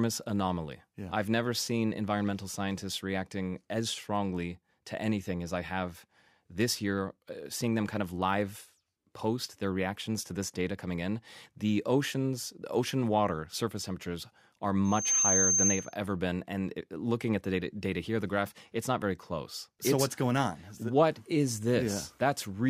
anomaly. Yeah. I've never seen environmental scientists reacting as strongly to anything as I have this year, eh, seeing them kind of live post their reactions to this data coming in, the oceans, ocean water surface temperatures are much higher than they've ever been. And looking at the data, data here, the graph, it's not very close. So it's, what's going on? Is the, what is this? Yeah. That's really